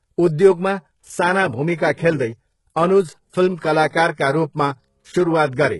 उद्योगमा साना भूमिका खेल्दै अनुज फिल्म कलाकारका रूपमा सुरुवात गरे।